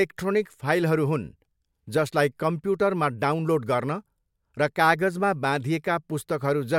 electronic फाइलहरू हुन् जसलाई कम्प्युटरमा डाउनलोड गर्न र कागजमा बाँधिएका पुस्तकहरूजस्तै